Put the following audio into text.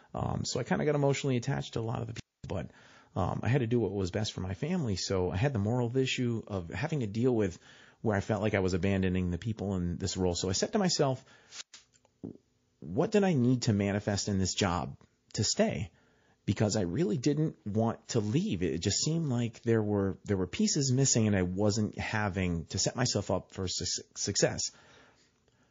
Um, so I kind of got emotionally attached to a lot of the but um, I had to do what was best for my family. So I had the moral issue of having to deal with where I felt like I was abandoning the people in this role. So I said to myself, what did I need to manifest in this job to stay? Because I really didn't want to leave. It just seemed like there were there were pieces missing, and I wasn't having to set myself up for su- success.